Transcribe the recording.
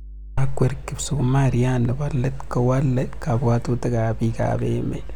Nda kwer kipsumariat nebo let kowale kabwatutik ab piik ab emet